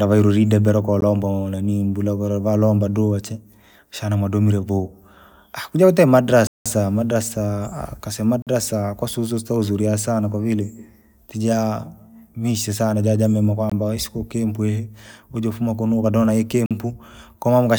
avairwe ridebe lokolombwa nanii mbula vaa valomba dua chee, shana mwadomaa vuu, kujeutee madrasa madrasa kause madrasa kwasusu sitohudhuria sana kwavile, ukijaa mishe sana ja jamema kwamba isiko kempu, ujeufumee kunu ukadoma na kempu. komama